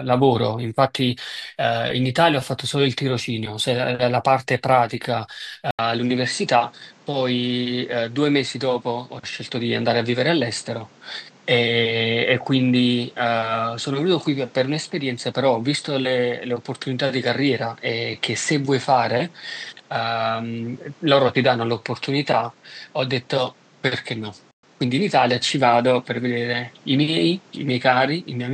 lavoro. Infatti, eh, in Italia ho fatto solo il tirocinio, se- la la parte pratica, eh, all'università. Poi, eh, due mesi dopo ho scelto di andare a vivere all'estero e, e quindi, eh, sono venuto qui per, per un'esperienza, però ho visto le, le opportunità di carriera e che se vuoi fare, ehm, loro ti danno l'opportunità ho detto perché no? Quindi in Italia ci vado per vedere i miei, i miei cari, i miei